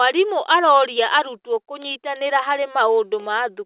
Mwarimũ aroria arutwo kũnyitanĩra harĩ maũndũ ma